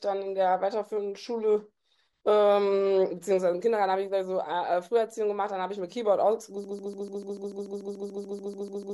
dann in der weiterführenden Schule, ähm, beziehungsweise im Kindergarten habe ich gleich so äh, äh, Früherziehung gemacht. Dann habe ich mir Keyboard ausgesucht